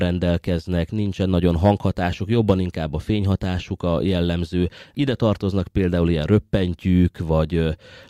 rendelkeznek, nincsen nagyon hanghatásuk, jobban inkább a fényhatásuk a jellemző. Ide tartoznak például ilyen röppentyűk, vagy,